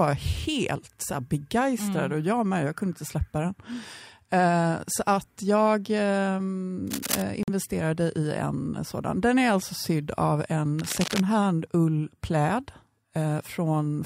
var helt så begeistrade mm. och jag med, jag kunde inte släppa den. Mm. Eh, så att jag ehm, eh, investerade i en sådan. Den är alltså sydd av en second hand ullpläd eh, från